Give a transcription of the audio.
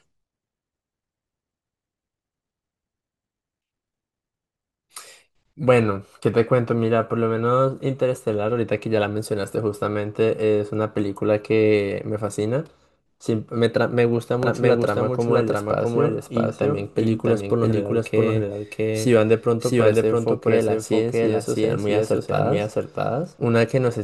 Bueno, ¿qué te cuento? Mira, por lo menos Interestelar, ahorita que ya la mencionaste justamente, es una película que me fascina. Siem- me, tra- me gusta mucho la trama como del espacio y también películas por lo general que si van de pronto por ese enfoque de la ciencia y eso sean muy acertadas. Una que no sé